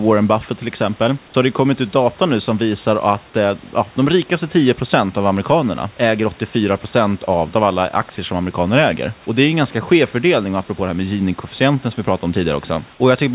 Warren Buffett till exempel, så har det kommit ut data nu som visar att eh, ja, de rikaste 10 av amerikanerna äger 84 av, alla aktier som amerikaner äger. Och det är en ganska skev fördelning, apropå det här med Gini-koefficienten som vi pratade om tidigare också. Och jag tycker bara